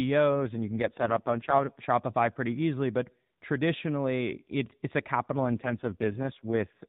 POs and you can get set up on Shopify pretty easily but traditionally it, it's a capital intensive business with